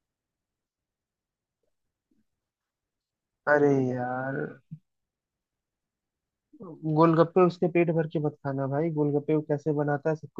अरे यार गोलगप्पे उसके पेट भर के मत खाना भाई गोलगप्पे वो कैसे बनाता है सबको